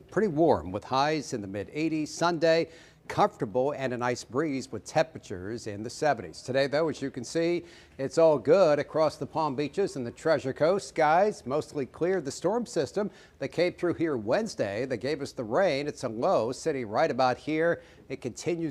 pretty warm with highs in the mid 80s. Sunday, comfortable and a nice breeze with temperatures in the 70s. Today, though, as you can see, it's all good across the Palm Beaches and the Treasure Coast. Skies mostly clear. The storm system that came through here Wednesday that gave us the rain. It's a low sitting right about here. It continues